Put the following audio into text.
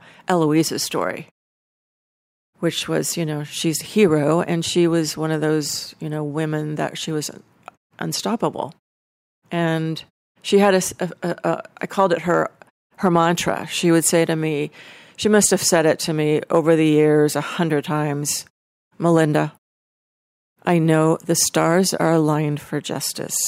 Eloise's story which was, you know, she's a hero, and she was one of those, you know, women that she was unstoppable. And she had a, a, a, a I called it her, her mantra. She would say to me, she must have said it to me over the years a hundred times Melinda, I know the stars are aligned for justice.